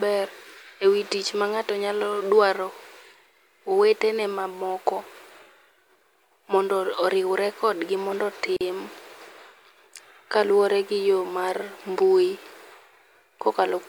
maber e wi tich mang'ato nyalo dwaro. Owetene ma moko mondo oriwre kodgi mondo otim kaluwore gi yo mar mbui kokalo